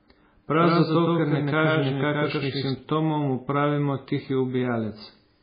Prav zato, ker ne kaže nikakršnih simptomov, mu pravimo tihi ubijalec.